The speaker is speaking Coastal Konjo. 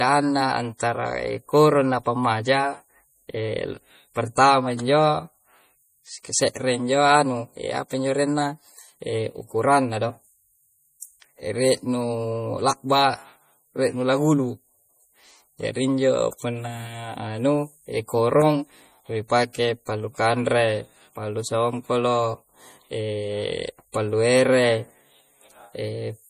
perbedaanna antara korong na pammaja'. pertama njo, se're injo, anu apa njo arenna? ukuranna do. rie' nu laabba' rie' nu la gulu'. Jari injo punna anu korong, ripake pallu kanre, pallu songkolo, pallu ere.